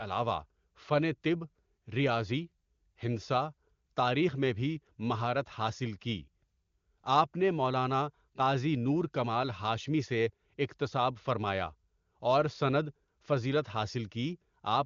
علاوہ فن طب، ریاضی، ہندسہ، تاریخ میں بھی مہارت حاصل کی آپ نے مولانا قاضی نور کمال ہاشمی سے اکتساب فرماہا اور سند فضیلت حاصل کی